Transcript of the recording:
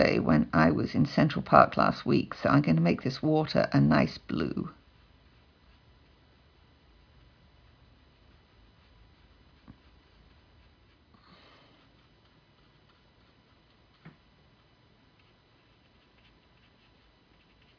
day when I was in Central Park last week. So I'm going to make this water a nice blue.